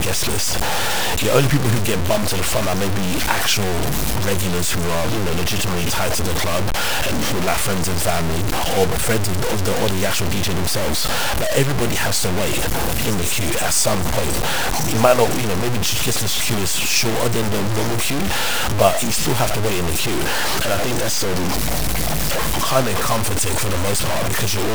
guest list. The only people who get bumped to the front are maybe actual regulars who are you know legitimately tied to the club and with like friends and family or friends of, of the or the actual DJ themselves. But everybody has to wait in the queue at some point. You might not, you know, maybe just this queue is shorter than the normal queue, but you still have to wait in the queue. And I think that's um kind of comforting for the most part because you're all